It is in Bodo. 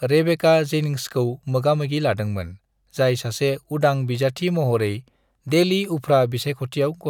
रेबेका जेनिंग्सखौ मोगामोगि लादोंमोन, जाय सासे उदां बिजाथि महरै डेली उफ्रा बिसायख'थियाव